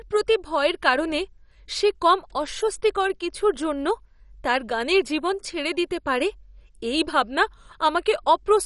প্রতি ভয়ের কারণে সে কম অস্বস্তিকর কিছুর জন্য তার গানের জীবন ছেড়ে দিতে পারে এই ভাবনা আমাকে অপ্রস্তুত